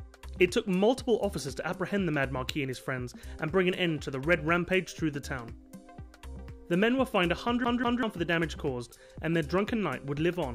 It took multiple officers to apprehend the Mad Marquis and his friends and bring an end to the red rampage through the town. The men were fined £100 for the damage caused, and their drunken night would live on